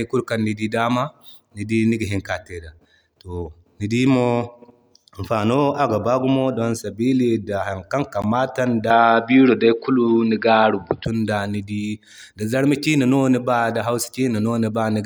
kulu kan ni dii dama ni ga hini ka te da. To ni dii mo a imfano ga baa gumo don sabili da hankan kamatan da biro day kulu niga rubutun da. Ni dii da Zarma ciina no ni ba da Hausa kina no ni ba niga